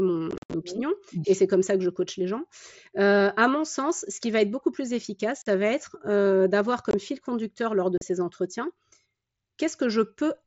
mon opinion, et c'est comme ça que je coach les gens, euh, à mon sens, ce qui va être beaucoup plus efficace, ça va être d'avoir comme fil conducteur lors de ces entretiens, qu'est-ce que je peux